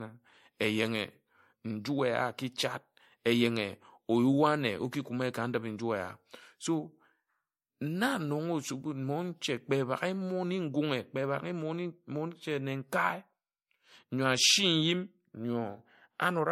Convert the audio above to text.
eyenghe nju éya aki chad eyenghe oyua nne oki kume ka ndip-i-nju eya so na nnon oshu bún monche kpe bagha mmone-ngunghe kpe bagha monche nne-nkae ńyo ashi nyim n̄yo anod